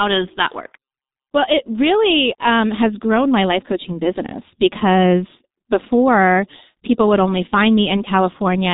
does that work? Well, it really um, has grown my life coaching business because before people would only find me in California.